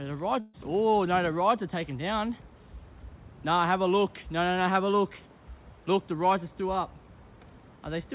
So the rides are... Oh, no, the rides are taken down. No, have a look. No, no, no, have a look. Look, the rides are still up. Are they still